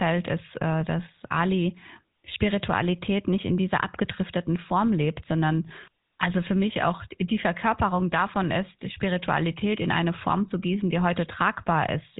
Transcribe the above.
gefällt, ist, äh, dass Ali Spiritualität nicht in dieser abgedrifteten Form lebt, sondern also für mich auch die Verkörperung davon ist, Spiritualität in eine Form zu gießen, die heute tragbar ist,